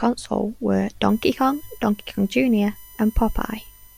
console were "Donkey Kong", "Donkey Kong Junior", and "Popeye".